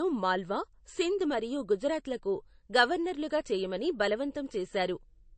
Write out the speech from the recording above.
మాల్వా, సింధ్ మరియు గుజరాత్లకు గవర్నర్లుగా చేయమని బలవంతం చేశారు.